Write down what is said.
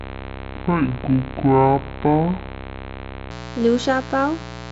Fried Liu Sha Bao